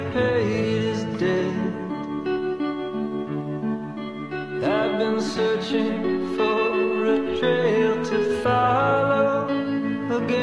repaid is dead. I've been searching for a trail to follow